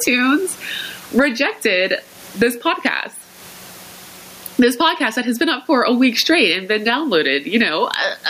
iTunes rejected this podcast. This podcast that has been up for a week straight and been downloaded, you know, a, a